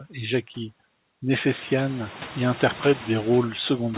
et Jacky Nercessian y interprètent des rôles secondaires.